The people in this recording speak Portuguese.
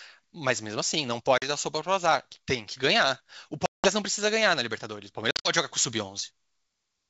mas mesmo assim, não pode dar sopa pro azar. Tem que ganhar. O Palmeiras não precisa ganhar na Libertadores. O Palmeiras pode jogar com o Sub-11.